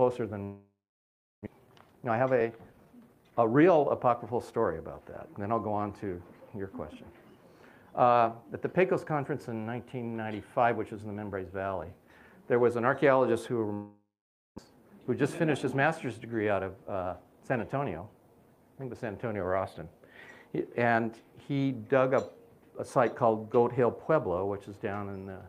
closer than Now I have a a real apocryphal story about that. And then I'll go on to your question. Uh, at the Pecos Conference in 1995, which was in the Mimbres Valley, there was an archaeologist who remained who just finished his master's degree out of uh, San Antonio, I think it was San Antonio or Austin, he, and he dug up a site called Goat Hill Pueblo, which is down in the